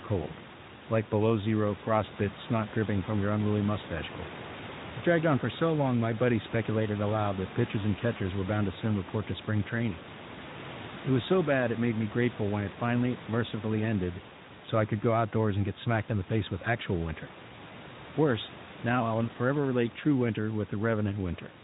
cold, like below zero frostbit snot dripping from your unruly mustache cold. It dragged on for so long my buddy speculated aloud that pitchers and catchers were bound to soon report to spring training. It was so bad it made me grateful when it finally mercifully ended so I could go outdoors and get smacked in the face with actual winter. Worse, now I'll forever relate true winter with the revenant winter.